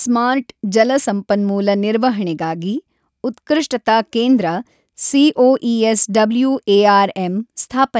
smart ಜಲ ಸಂಪನ್ಮೂಲ ನಿರ್ವಹಣೆಗಾಗಿ ಉತ್ಕೃಷ್ಟತಾ ಕೇಂದ್ರ ಸಿಒಇಎಸ್ ಡಬ್ಲ್ಯೂ.ಎ.ಆರ್.ಎಮ್ ಸ್ಥಾಪನೆ